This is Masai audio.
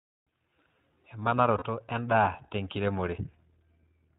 emanaroto edaa te nkiremore.